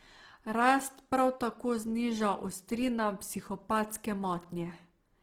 Rast prav tako zniža ostrina psihopatske motnje.